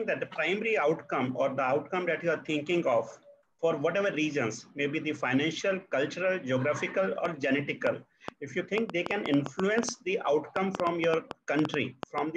that the primary outcome or the outcome that you are thinking of for whatever reasons, maybe the financial, cultural, geographical, or genetical, if you think they can influence the outcome from your country, from the